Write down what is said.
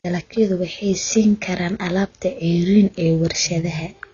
Dalagyadu waxay siin karaan alaabta ceeriin ee warshadaha.